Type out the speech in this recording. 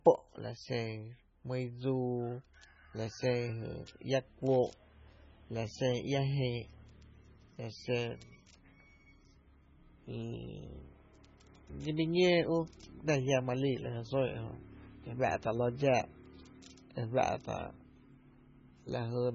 pó’. xen my i dsuu, la xen jy iá kuóo’ la xen iá jïi, la xen li bi ñóó ú jná jiama lii lajy sún ejö e fa´ta’ loo dxáá’ e fa´ta’ lajy